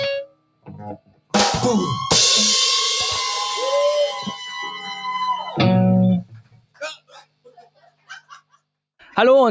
und